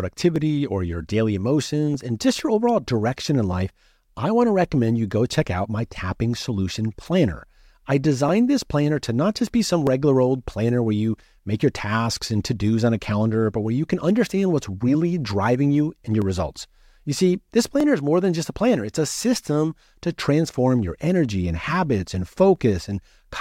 productivity or your daily emotions and just your overall direction in life, I want to recommend you go check out my Tapping Solution Planner. I designed this planner to not just be some regular old planner where you make your tasks and to dos on a calendar, but where you can understand what's really driving you and your results. You see, this planner is more than just a planner, it's a system to transform your energy and habits and focus and